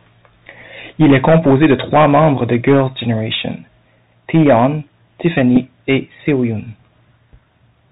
Il est composé de trois membres de Girls' Generation: Taeyeon, Tiffany et Seohyun.